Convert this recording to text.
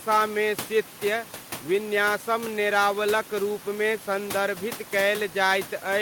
भाषामे शित्य विन्यासम नेरावलक रूपमे सन्दर्भित कयल जाइत